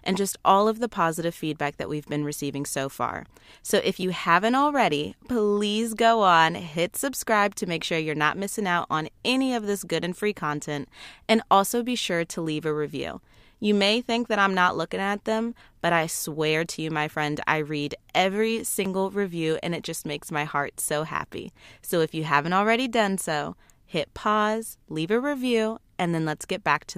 and just all of the positive feedback that we've been receiving so far. So if you haven't already, please go on, hit subscribe to make sure you're not missing out on any of this good and free content, and also be sure to leave a review. You may think that I'm not looking at them, but I swear to you, my friend, I read every single review and it just makes my heart so happy. So if you haven't already done so, hit pause, leave a review, and then let's get back to